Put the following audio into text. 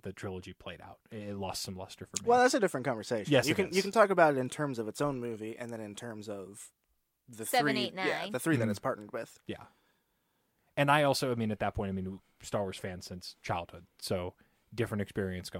the trilogy played out. It lost some luster for me. Well, that's a different conversation. Yes, you can is. you can talk about it in terms of its own movie, and then in terms of the Seven, three, eight, nine. yeah, the 3 mm-hmm. that it's partnered with. Yeah, and I also, I mean, at that point, I mean, Star Wars fan since childhood, so different experience